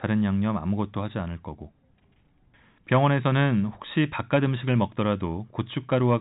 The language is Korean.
다른 양념 아무것도 하지 않을 거고 병원에서는 혹시 바깥 음식을 먹더라도 고춧가루와